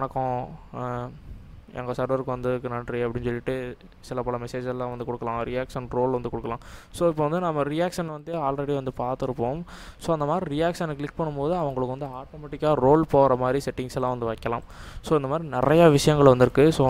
வணக்கம் எங்கள் சர்வருக்கு வந்ததுக்கு நன்றி அப்படின்னு சொல்லிட்டு சில பல மெசேஜ் எல்லாம் வந்து கொடுக்கலாம் ரியாக்ஷன் ரோல் வந்து கொடுக்கலாம் ஸோ இப்போ வந்து நம்ம ரியாக்ஷன் வந்து ஆல்ரெடி வந்து பார்த்துருப்போம் ஸோ அந்த மாதிரி ரியாக்ஷனை கிளிக் பண்ணும்போது அவங்களுக்கு வந்து ஆட்டோமேட்டிக்காக ரோல் போகிற மாதிரி செட்டிங்ஸ் எல்லாம் வந்து வைக்கலாம் ஸோ இந்த மாதிரி நிறையா விஷயங்கள் வந்துருக்கு ஸோ